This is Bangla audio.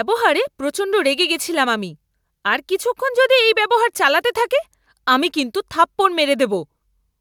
ব্যবহারে প্রচণ্ড রেগে গেছিলাম আমি। আর কিছুক্ষণ যদি এই ব্যবহার চালাতে থাকে, আমি কিন্তু থাপ্পড় মেরে দেব।